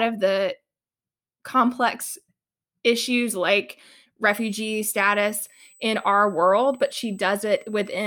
of the complex issues like refugee status in our world, but she does it within